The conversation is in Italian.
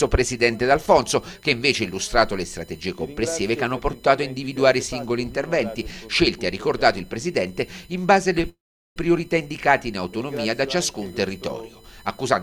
presidente D'Alfonso, che invece ha illustrato le strategie complessive che hanno portato a individuare i singoli interventi, scelti, ha ricordato il presidente, in base alle priorità indicate in autonomia da ciascun territorio accusando